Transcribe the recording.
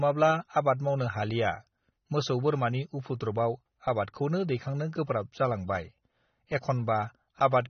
दुमाब्ला आबाद मावनो हालिया मोसौ बोरमानि उफुद्रुबआव आबादखौनो दैखांनो गोब्राब जालांबाय एखनबा आबाद